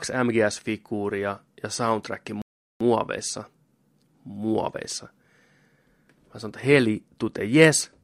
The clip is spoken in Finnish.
MGS-figuuria ja soundtracki muoveissa. Muoveissa. Mä sanon, että heli, tute yes,